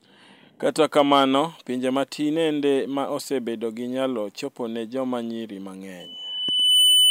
Kata kamano pinje matin ende ma osebedo gi nyalo chopo ne joma nyiri mang'eny